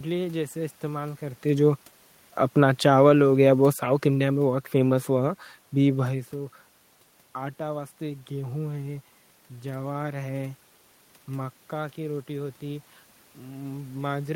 جیسے استعمال کرتے۔ جو اپنا چاول ہو گیا وہ ساوتھ انڈیا میں بہت فیمس، وہاں بھی بھائی۔ جیسے کہ اوٹس، جَو، مکّا، باجرا۔ مکّا آٹا واسطے، گیہوں ہے، جوار ہے۔ مکّا کی روٹی ہوتی، باجرے